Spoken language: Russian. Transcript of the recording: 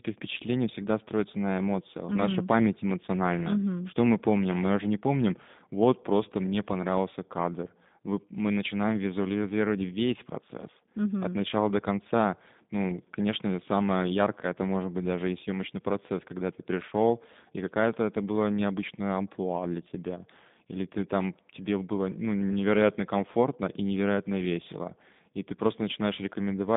впечатление всегда строится на эмоциях, mm-hmm. наша память эмоциональная. Mm-hmm. Что мы помним? Мы уже не помним, вот просто мне понравился кадр мы начинаем визуализировать весь процесс угу. от начала до конца. Ну, конечно, самое яркое это может быть даже и съемочный процесс, когда ты пришел и какая-то это было необычная амплуа для тебя, или ты там тебе было ну невероятно комфортно и невероятно весело, и ты просто начинаешь рекомендовать